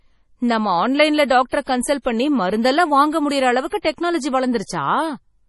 நாம ஆன்லைனிலே டாக்டர் ஆ கன்சல்ட் பண்ணி மருந்துளா வாங்க முடியற அளவுக்கு டெக்னாலஜி வளந்துருச்சா!